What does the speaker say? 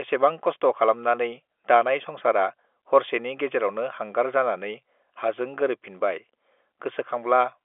एसेबां कष्ट खालामनानै दानाय संसारा हरसेनि गेजेरावनो हांगार जानानै हाजों गोरोबफिनबाय गोसो खांब्ला